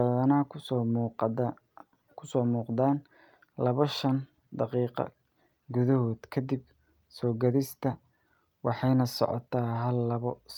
badanaa ku soo muuqdaan laabo shaan daqiiqo gudahood ka dib soo-gaadhista waxayna socotaa hal laabo